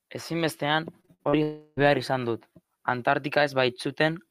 Ezinbestean hori behar izan dut, Antartika ez baitzuten